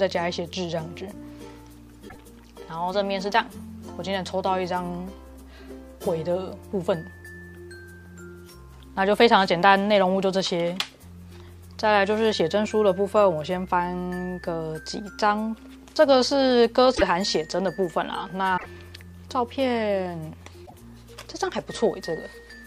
再加一些字这样子。然后正面是这样，我今天抽到一张鬼的部分，那就非常的简单，内容物就这些。再来就是写真书的部分，我先翻个几张。这个是歌词含写真的部分啦。那照片这张还不错，我这个。